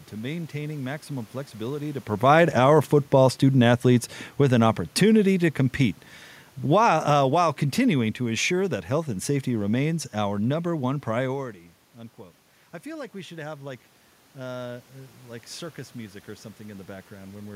to maintaining maximum flexibility to provide our football student athletes with an opportunity to compete." While, uh, while continuing to ensure that health and safety remains our number one priority, unquote. I feel like we should have like uh, uh like circus music or something in the background when we're